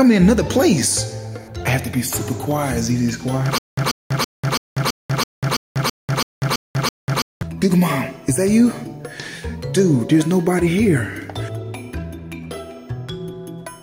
I'm in another place have to be super quiet. ZZ Squad. Oh, come on. is that you? Dude, there's nobody here.